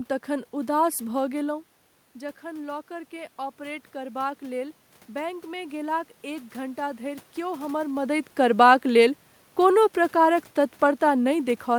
तखन उदास भऽ गेलहुँ जखन लॉकरकेँ ऑपरेट करबाक लेल बैंकमे गेलाक एक घण्टा धरि क्यो हमर मदैत करबाक लेल कोनो प्रकारक तत्परता नहि देखौलक।